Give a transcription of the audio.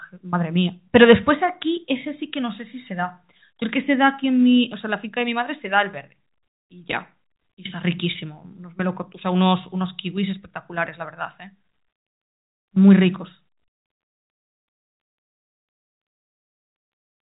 madre mía. Pero después aquí, ese sí que no sé si se da. Yo el que se da aquí en mi, o sea, en la finca de mi madre se da el verde. Y ya. Y está riquísimo. Unos melocot- o sea, unos, unos kiwis espectaculares, la verdad, ¿eh? Muy ricos.